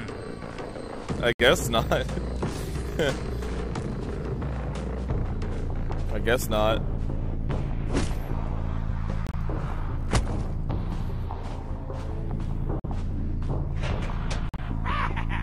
Mm-hmm. I guess not. I guess not.